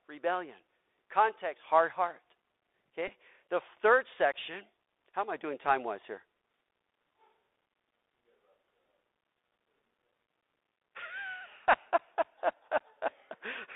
rebellion. Context, hard heart. Okay? The third section, how am I doing time wise here?